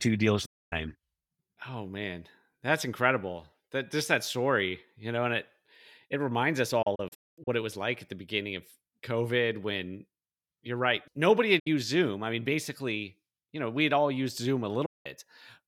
two deals same. Oh man, that's incredible. That just that story, you know, and it it reminds us all of what it was like at the beginning of COVID when you're right. Nobody had used Zoom. I mean, basically, you know, we had all used Zoom a little bit,